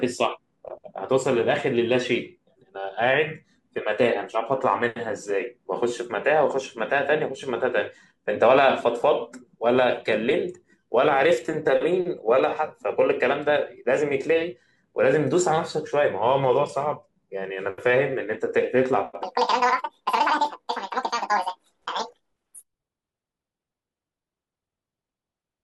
ايه الصح هتوصل للاخر للا شيء يعني انا قاعد في متاهه مش عارف اطلع منها ازاي واخش في متاهه واخش في متاهه تانية واخش في متاهه تانية فانت ولا فضفضت ولا اتكلمت ولا عرفت انت مين ولا حد فكل الكلام ده لازم يتلغي ولازم تدوس على نفسك شويه ما هو الموضوع صعب يعني انا فاهم ان انت ت- تطلع بكل الكلام ده مره واحده بس لما تطلع بيها تفهم تفهم انت ممكن فعلا تتطور ازاي فاهماني